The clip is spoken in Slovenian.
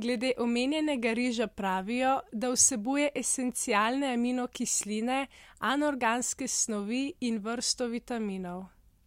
Glede omenjenega riža pravijo, da vsebuje esencialne aminokisline, anorganske snovi in vrsto vitaminov.